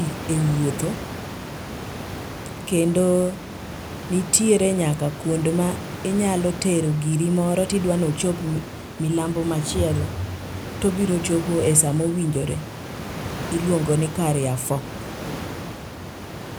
e wuotho kendo nitiere nyaka kuond ma inyalo tero giri moro tidwa nochop milambo machielo to obirochopo e sa mowinjore, iluongo ni carrefour.